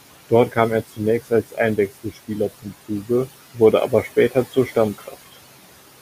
Dort kam er zunächst als Einwechselspieler zum Zuge, wurde aber später zur Stammkraft.